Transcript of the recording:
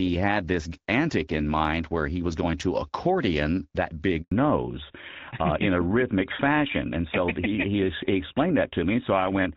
he had this antic in mind where he was going to accordion that big nose uh, in a rhythmic fashion. And so he, he, he, explained that to me. So I went,